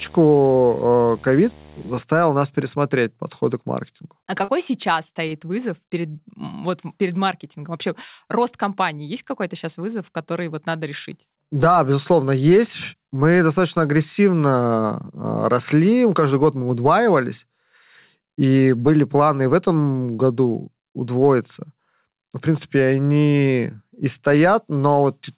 точку, э, ковид заставил нас пересмотреть подходы к маркетингу. А какой сейчас стоит вызов перед, вот, перед маркетингом? Вообще, рост компании, есть какой-то сейчас вызов, который вот надо решить? Да, безусловно, есть. Мы достаточно агрессивно а, росли, каждый год мы удваивались, и были планы в этом году удвоиться. В принципе, они и стоят, но вот